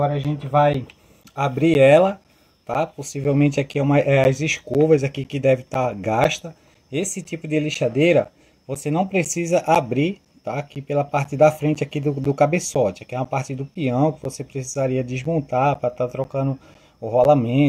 a gente vai abrir ela tá? Possivelmente aqui é, uma, é as escovas aqui que deve estar tá gasta. Esse tipo de lixadeira você não precisa abrir, tá? Aqui pela parte da frente aqui do, do cabeçote, aqui é uma parte do peão que você precisaria desmontar para estar tá trocando o rolamento,